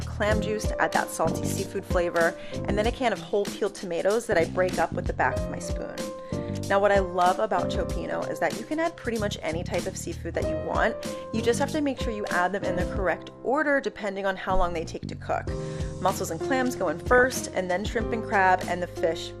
clam juice to add that salty seafood flavor, and then a can of whole peeled tomatoes that I break up with the back of my spoon. Now, what I love about Cioppino is that you can add pretty much any type of seafood that you want. You just have to make sure you add them in the correct order depending on how long they take to cook. Mussels and clams go in first, and then shrimp and crab, and the fish